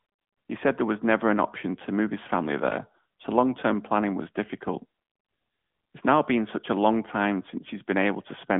he said there was never an option to move his family there, so long term planning was difficult. It's now been such a long time since he's been able to spend